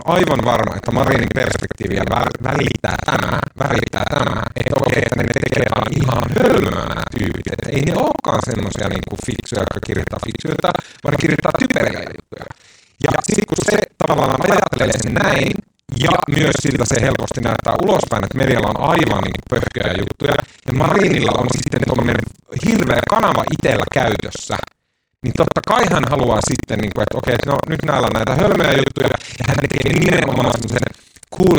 aivan varma, että Marinin perspektiiviä välittää tämä, värittää tämä, että okei, kokee, että ne tekee jotain ihan hölmöä nämä tyypit, että ei ne olekaan semmoisia niin fiksuja, jotka kirjoittaa fiksuja, vaan ne kirjoittaa typeriä juttuja. Ja sitten kun se tavallaan ajattelee sen näin, ja myös siltä se helposti näyttää ulospäin, että medialla on aivan niin pöhköjä juttuja. Ja Marinilla on sitten tuommoinen hirveä kanava itellä käytössä – niin totta kai hän haluaa sitten, niin kuin, että okei, että no nyt näillä on näitä hölmöjä juttuja, ja hän tekee nimenomaan semmoisen coolin